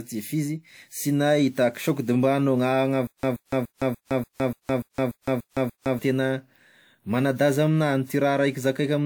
f'izy sy nahita ah k'sao k'de mba anao gn'hagnavotry tena manandanza aminah any ity raha raiky zakaiko